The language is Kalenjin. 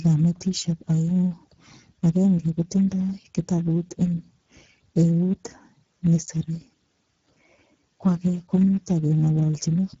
kametisiek aengu. Agenge kotindoi kitabut eng eut ne sirei. Ko age kotagengalachin.